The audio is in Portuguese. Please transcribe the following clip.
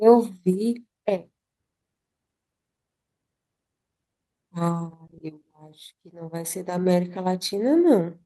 eu vi. É, ah, eu acho que não vai ser da América Latina, não.